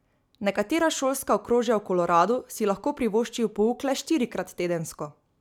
Nekatera šolska okrožja v Koloradu si lahko privoščijo pouk le štirikrat tedensko.